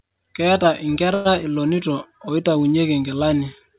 ketaa inkera ilonito oitaunyieki inkelani